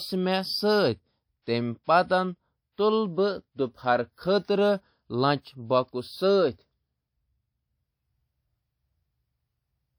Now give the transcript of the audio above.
شناختی کارڈ اَمہِ پتہٕ چھُس بہٕ یِنہٕ وٲلِس دۄہٕچ تیٲری خٲطرٕ پنُن بیگ تہٕ دُپہرُک کھٮ۪ن جمع کران۔